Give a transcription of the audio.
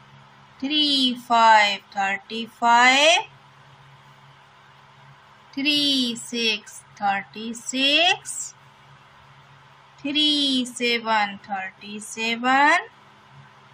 three five thirty five three six thirty six 3 7 37